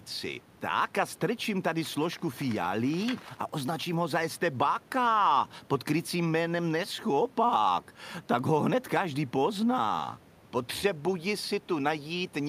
Tak a strčím tady složku Fialí a označím ho za Estebáka pod krycím jménem Neschopák. Tak ho hned každý pozná. Potřebuji si tu najít